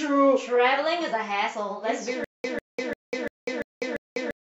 travelling is a hassle let's be